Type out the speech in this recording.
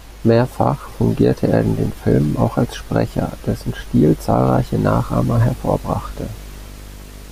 Mehrfach fungierte er in den Filmen auch als Sprecher, dessen Stil zahlreiche Nachahmer hervorbrachte.